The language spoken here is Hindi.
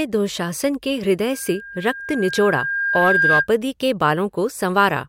दुःशासन के हृदय से रक्त निचोड़ा और द्रौपदी के बालों को संवारा।